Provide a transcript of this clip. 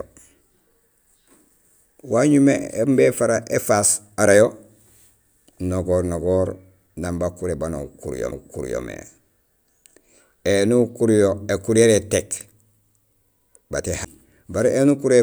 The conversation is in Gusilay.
wañumé imbi éfara éfaas arayo nogonogoor nang bakuré baan aw ukuur yo mé. Éni ukuur yo ékuur yara étéék, bat éhaŋihi baré éni ukuur yo